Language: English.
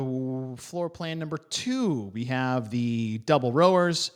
floor plan number two. We have the double rowers,